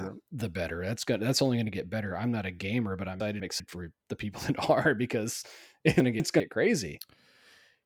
the better. That's going that's only going to get better. I'm not a gamer, but I'm excited for the people that are because it's going to get crazy.